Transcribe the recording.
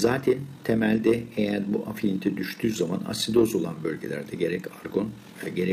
Zaten temelde eğer bu afinite düştüğü zaman asidoz olan bölgelerde gerek argon, e, gerek